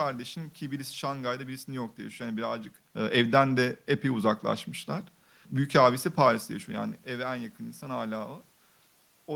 kardeşin ki birisi Şangay'da birisi New York'ta yaşıyor. Yani birazcık e, evden de epey uzaklaşmışlar. Büyük abisi Paris'te yaşıyor. Yani eve en yakın insan hala o. O